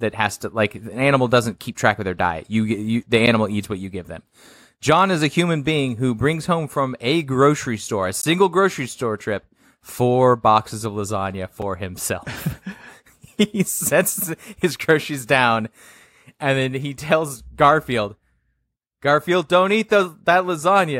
That has to like an animal doesn't keep track of their diet. You, you the animal eats what you give them. John is a human being who brings home from a grocery store, a single grocery store trip, four boxes of lasagna for himself. he sets his groceries down, and then he tells Garfield, Garfield, don't eat the, that lasagna.